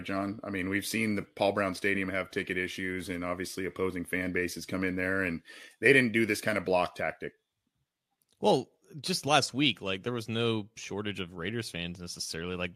John? I mean, we've seen the Paul Brown Stadium have ticket issues, and obviously opposing fan bases come in there, and they didn't do this kind of block tactic. Well, just last week, like there was no shortage of Raiders fans necessarily. Like